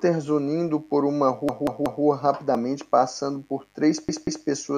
zunindo por uma rua rapidamente passando por três pessoas